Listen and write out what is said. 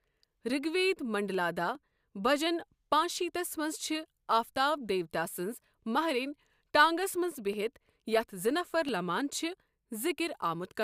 رِگ وید منڈلا داہ، بھجن پانٛژٕ شیٖتس منٛز چھِ آفتاب دیوتا سٕنٛز مہرٮ۪نۍ ٹانٛگَس منٛز بِہِتھ یَتھ زٕ نَفر لَمان چھِ ذکر آمُت